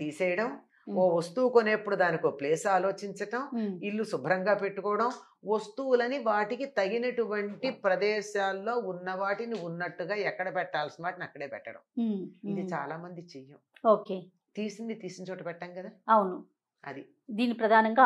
తీసేయడం ఓ వస్తువు కొనేప్పుడు దానికి ప్లేస్ ఆలోచించటం ఇల్లు శుభ్రంగా పెట్టుకోవడం వస్తువులని వాటికి తగినటువంటి ప్రదేశాల్లో ఉన్న వాటిని ఉన్నట్టుగా ఎక్కడ పెట్టాల్సిన వాటిని అక్కడే పెట్టడం ఇది చాలా మంది చెయ్యం ఓకే తీసింది తీసిన చోట పెట్టాం కదా అవును అది దీన్ని ప్రధానంగా